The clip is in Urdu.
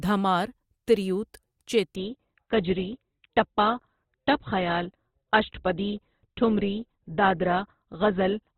دھمار، تریوت، چیتی، کجری، ٹپا، ٹپ خیال، اشٹپدی، ٹھمری، دادرا، غزل